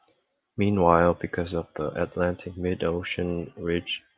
Meanwhile, because of the Atlantic mid-ocean ridge,